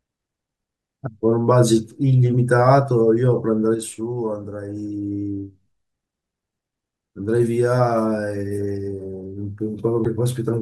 con un budget illimitato io prenderei su, andrei Andrei via e in un po' qualche posto più